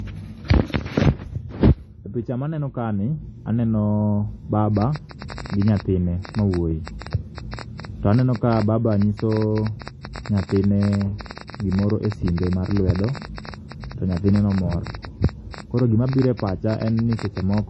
E picha maneno kae ni aneno baba gi nyathine ma wuoyi. To aneno ka baba nyiso nyathine gimoro e simbe mar lwedo, to nyathineno mor. Koro gima biro e pacha en ni seche moko